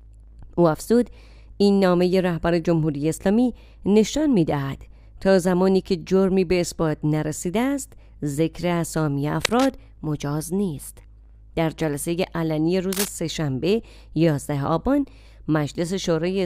او افزود این نامه رهبر جمهوری اسلامی نشان می دهد تا زمانی که جرمی به اثبات نرسیده است ذکر اسامی افراد مجاز نیست در جلسه علنی روز سهشنبه 11 آبان مجلس شورای